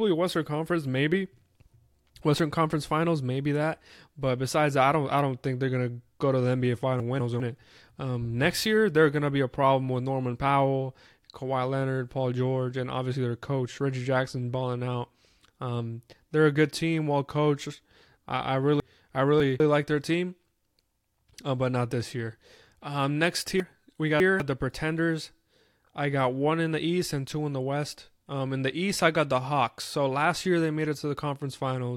Western Conference, maybe Western Conference Finals, maybe that. But besides that, I don't I don't think they're gonna go to the NBA Finals and win it. Um, next year, they're gonna be a problem with Norman Powell, Kawhi Leonard, Paul George, and obviously their coach Reggie Jackson balling out. Um, they're a good team, while coach. I, I really I really like their team, uh, but not this year. Um, next tier we got the Pretenders. I got one in the East and two in the West. Um, in the East, I got the Hawks. So last year they made it to the conference finals